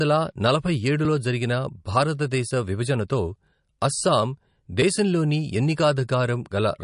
నలభై ఏడులో జరిగిన భారతదేశ విభజనతో, అస్సాం దేశంలోని ఎన్నికాధికారం గల